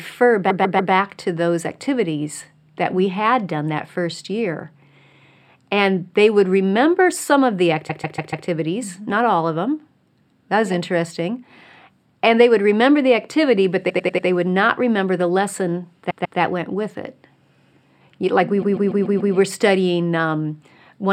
refer back to those activities that we had done that first year. And they would remember some of the activities, mm-hmm. not all of them. That was interesting. And they would remember the activity, but they would not remember the lesson that went with it. Like we were studying um, one